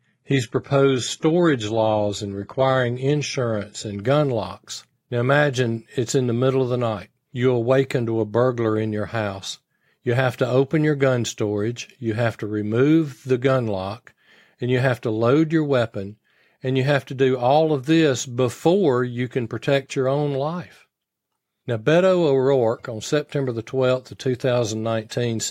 He's proposed storage laws and requiring insurance and gun locks. Now imagine it's in the middle of the night you awaken to a burglar in your house. You have to open your gun storage, you have to remove the gun lock, and you have to load your weapon, and you have to do all of this before you can protect your own life. Now, Beto O'Rourke on September the 12th of 2019